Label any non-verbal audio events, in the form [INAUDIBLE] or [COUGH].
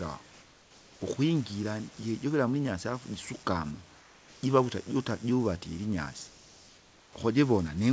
[NOISE] ukwingira ji- juvira mwinyasi alafu jisukama, jiva vute juta juvatile ilinyasi, ukujivona